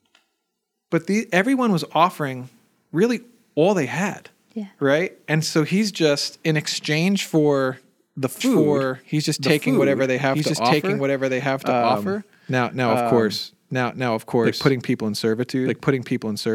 But the, everyone was offering really all they had. Yeah. Right. And so he's just, in exchange for the food, he's just taking whatever they have to offer. Um, now, now, of course, like putting people in servitude,